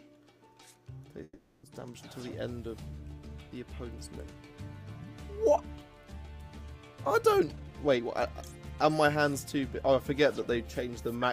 Place damage until the end of the opponent's turn. What? I don't... Wait, what? And my hand's too big. Oh, I forget that they changed the max